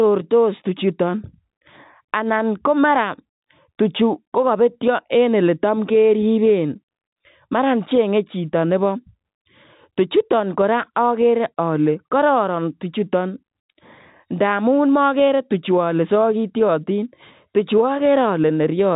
shorostos tuchuutaan anan ko mara ko tuchuu ko kabetyee en ele taam keribeen maraan chenge chitoo nebo tuchuutaan kora agere ale kororon tuchuutaan ndamuun magere ale sagiatiation tuchuu agere ale neriatiin.